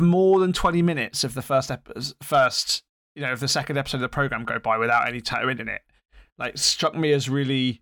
more than 20 minutes of the first ep- first you know of the second episode of the program go by without any tattooing in it like struck me as really